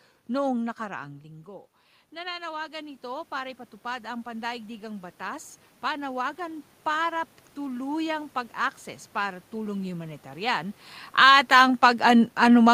noong nakaraang linggo. Nananawagan ito para ipatupad ang pandaigdigang batas, panawagan para tuluyang pag-access para tulong humanitarian at ang pag anumang